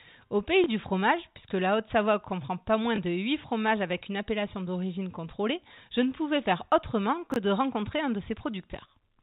Au pays du fromage, puisque la Haute-Savoie comprend pas moins de 8 fromages avec une appellation d'origine contrôlée, je ne pouvais faire autrement que de rencontrer un de ses producteurs.